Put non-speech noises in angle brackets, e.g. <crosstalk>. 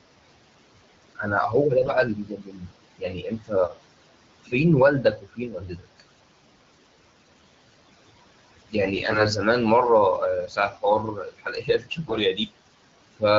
انا هو ده بقى اللي مجنني يعني انت فين والدك وفين والدتك يعني انا زمان مره آه، ساعه حوار الحلقيه <laughs> الكابوريا دي